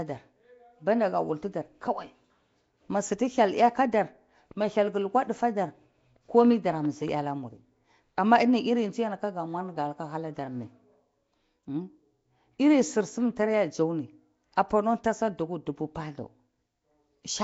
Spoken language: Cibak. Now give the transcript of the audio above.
dar kaga wultudar kawai ma sutu hyel a katar, hyel kuluka dufatr komi tara bisi atalamuri, amma ili tziyarni kamvar kaluba hanadr mi irisuzum tara a tzauni punu tasa tuku tubu maka shaka